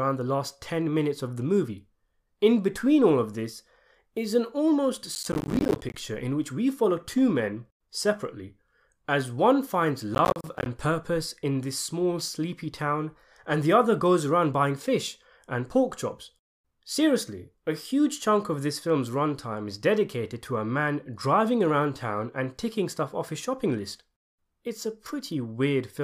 around the last 10 minutes of the movie. In between all of this is an almost surreal picture in which we follow two men separately, as one finds love and purpose in this small sleepy town, and the other goes around buying fish and pork chops. Seriously, a huge chunk of this film's runtime is dedicated to a man driving around town and ticking stuff off his shopping list. It's a pretty weird